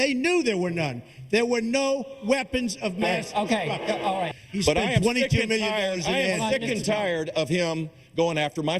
they knew there were none. There were no weapons of mass okay. destruction. Okay, all right. He but I am sick and tired, I am sick and tired of him going after my